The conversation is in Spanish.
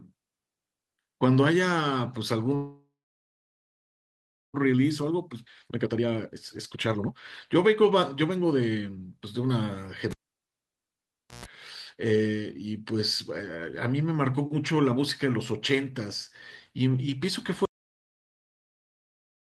cuando haya pues algún release o algo, pues Me encantaría es- escucharlo, ¿no? Yo vengo, va- yo vengo de, pues, de una Eh, y pues eh, a mí me marcó mucho la música de los ochentas y, y pienso que fue